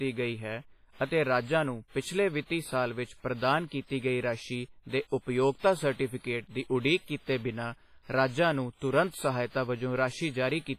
ਗਈ ਹੈ ਅਤੇ ਰਾਜਾਂ ਨੂੰ ਪਿਛਲੇ ਵਿੱਤੀ ਸਾਲ ਵਿੱਚ ਪ੍ਰਦਾਨ ਕੀਤੀ ਗਈ ਰਾਸ਼ੀ ਦੇ ਉਪਯੋਗਤਾ ਸਰਟੀਫਿਕੇਟ ਦੀ ਉਡੀਕ ਕੀਤੇ ਬਿਨਾਂ ਰਾਜਾਂ ਨੂੰ ਤੁਰੰਤ ਸਹਾਇਤਾ ਵਜੋਂ ਰਾਸ਼ੀ ਜਾਰੀ